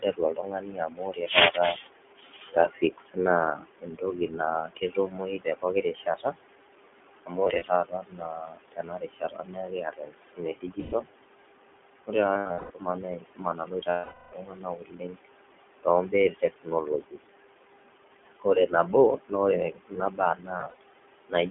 oltung`ani amu ore taata graphics naa entoki naa ketumoyu te poki rishata. Amu ore taata enaa tena rishata naa ekiata enkisuma e digital. Ore taata ena kisuma naa enkisuma naloito iltung`anak oleng too im`baa e teknoloji. Amu ore nabo e kuna baa naa enaijo